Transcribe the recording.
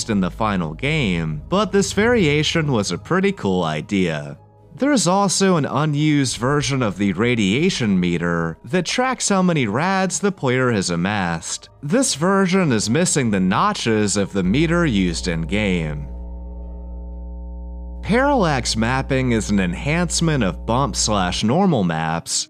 in the final game, but this variation was a pretty cool idea. There's also an unused version of the radiation meter that tracks how many rads the player has amassed. This version is missing the notches of the meter used in-game. Parallax mapping is an enhancement of bump slash normal maps